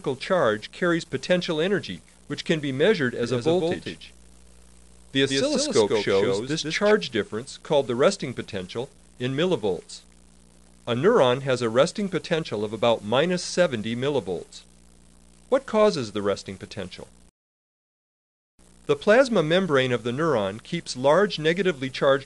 charge carries potential energy, which can be measured as a voltage. The oscilloscope shows this charge difference, called the resting potential, in millivolts. A neuron has a resting potential of about minus 70 millivolts. What causes the resting potential? The plasma membrane of the neuron keeps large negatively charged